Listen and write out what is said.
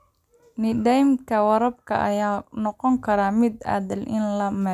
Nidaamyada waraabka ayaa noqon kara mid adag in la